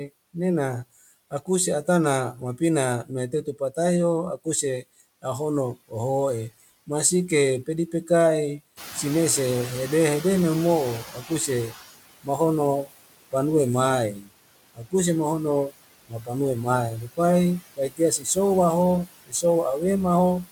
nena akuse atana mapina nuetetu patayo akuse ahono hoho'e masike pedipekae sinese hede hede memo'o akuse mahono ho panue mae akuse mahono mapanua e mae lepai kaitia sisowa ho sisowa awema ho